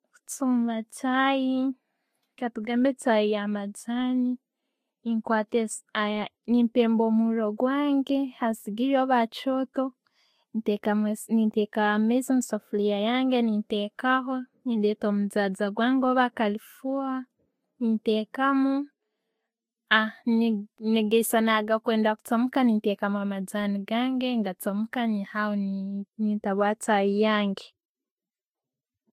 Kuchumba chai, katugambe chai yamajani, nenkwata, nempemba omuuro gwange, hasigiri orba hakyooto, nentakamu amaiizi musefulya yange, ntekaho. Nendeta omujaja gwange orba kalifuha, nentekamu. Negaisana negakwenda kuchamuka, nentekamu amajaani gange, gachamuka, nenyihaho ntabura chai yange.